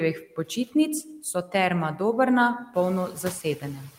počitnic so Terma Dobrna polno zasedene.